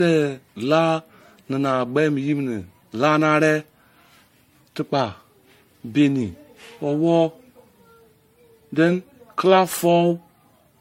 si la na na gbe me se ye ne tupa, baini, owo, then kala fou,